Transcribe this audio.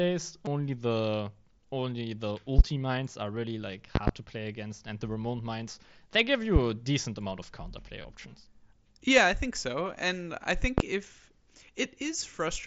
only the only the ulti are really like hard to play against, and the remote mines they give you a decent amount of counterplay options. Yeah, I think so, and I think if it is frustrating